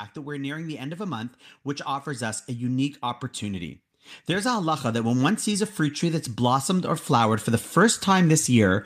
fact that we're nearing the end of a month, which offers us a unique opportunity. There's a halacha that when one sees a fruit tree that's blossomed or flowered for the first time this year,